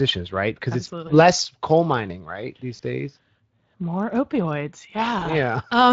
transitions, right? Because it's less coal mining, right, these days. More opioids, yeah. Yeah.